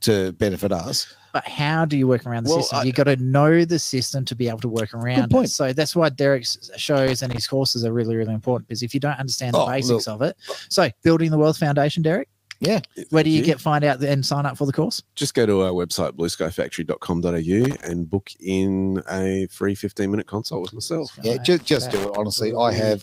to benefit us. But how do you work around the well, system? I, you got to know the system to be able to work around it. So that's why Derek's shows and his courses are really, really important because if you don't understand the oh, basics look, of it, so building the wealth foundation, Derek. Yeah. Where do you, you, get find out and sign up for the course? Just go to our uh, website, bluskyfactory.com.au, and book in a free 15 minute consult with myself. Yeah, just, just do it. Honestly, I have.